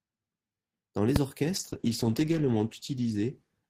Dans les orchestres ils sont également utilisés